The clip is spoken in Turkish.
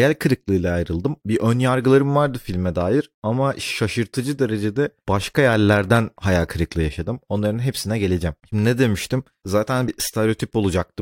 Hayal kırıklığıyla ayrıldım. Bir ön yargılarım vardı filme dair ama şaşırtıcı derecede başka yerlerden hayal kırıklığı yaşadım. Onların hepsine geleceğim. Şimdi ne demiştim? Zaten bir stereotip olacaktı